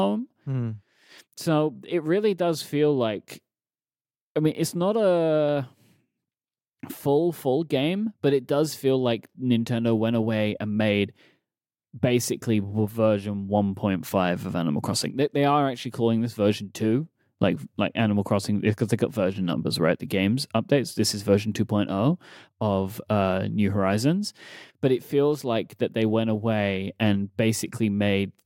home. Mm. So it really does feel like, I mean, it's not a full full game, but it does feel like Nintendo went away and made basically version 1.5 of Animal Crossing. They, they are actually calling this version 2, like like Animal Crossing, because they got version numbers, right? The game's updates. This is version 2.0 of uh, New Horizons. But it feels like that they went away and basically made